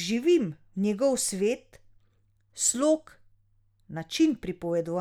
vživim v njegov svet, slog, način pripovedovanja.